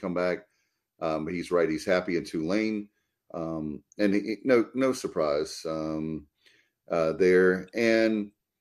come back. Um, but he's right. He's happy in Tulane. Um, and he, no, no surprise um, uh, there. And